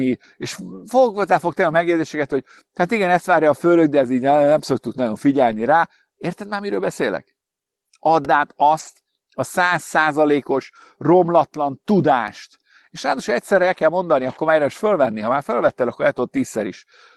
és fog, hozzá fog tenni a megjegyzéseket, hogy hát igen, ezt várja a főnök, de ez így nem, nem szoktuk nagyon figyelni rá. Érted már, miről beszélek? Add át azt a százszázalékos, romlatlan tudást. És ráadásul egyszer el kell mondani, akkor már is fölvenni. Ha már fölvettel, akkor el tudod tízszer is.